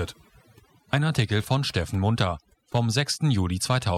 Ein Artikel von Steffen Munter vom 6. Juli